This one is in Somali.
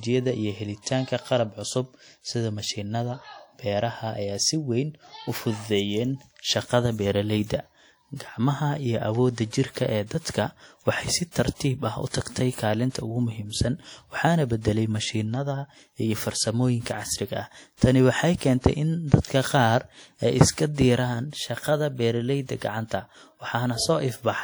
iyo helitaanka qalab cusub sida mashiinada beeraha ayaa si weyn u fududeyeen shaqada beeralayda. Gacmaha iyo awooda jidhka ee dadka waxay si tartiib ah u tagtay kaalinta ugu muhiimsan, waxaana badalay mashiinada iyo farsamooyinka casriga ah. Tani waxay keentay in dadka qaar ay iska diraan shaqada beeralayda gacanta, waxaana soo ifbaxay